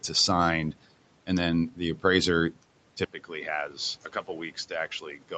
it's assigned, and then the appraiser typically has a couple weeks to actually go